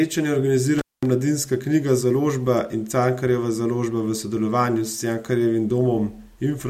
Srečanje organizirata Mladinska knjiga Založba in Cankarjeva založba v sodelovanju s Cankarjevim domom in